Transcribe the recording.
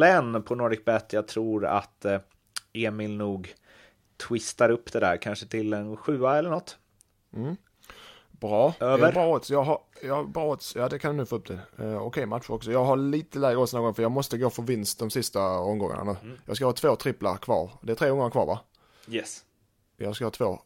på NordicBet. Jag tror att eh, Emil nog twistar upp det där, kanske till en sjua eller något. Mm. Bra. Över. Bra odds. Jag har, jag har bra odds. Ja, det kan du nu få upp det. Uh, Okej, okay, match också. Jag har lite lägre odds någon gång för jag måste gå för vinst de sista omgångarna nu. Mm. Jag ska ha två tripplar kvar. Det är tre omgångar kvar va? Yes. Jag ska ha två